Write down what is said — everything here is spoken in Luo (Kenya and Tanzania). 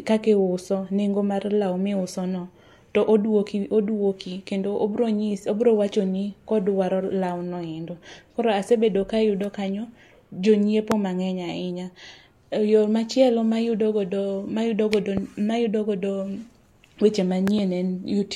kaka iuso nengo mar law miusono to oduoki oduoki kendo obro obro wachoni kodwaro lawno endo. Koro asebedo kayudo kanyo jonyiepoo mang'eny ainya. Yoo machielo mayudo godo mayudo godo mayudo godo weche manyien en youtube.